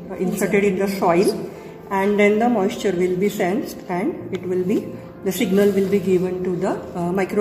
uh, inserted in the soil and then the moisture will be sensed and it will be the signal will be given to the uh,